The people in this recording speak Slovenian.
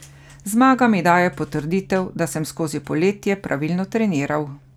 Zmaga mi daje potrditev, da sem skozi poletje pravilno treniral.